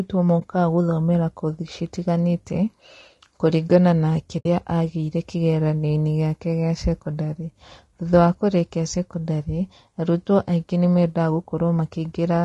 arutwo mokaga gũthomera kothi citiganĩte kũringana na kĩrĩa agĩire kĩgeranio-inĩ gĩake kĩa cekondarĩ.T hutha wa kũrĩkia cekondarĩ, arutwo aingĩ nĩ mendaga gũkorwo makĩingĩra